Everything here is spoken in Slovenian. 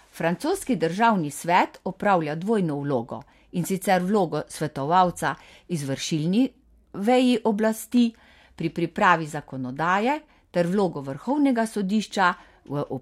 Francoski državni svet opravlja dvojno vlogo, in sicer vlogo svetovalca izvršilni veji oblasti pri pripravi zakonodaje ter vlogo vrhovnega sodišča v